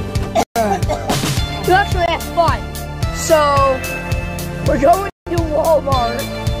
uh, you actually have fun. So we're going to Walmart.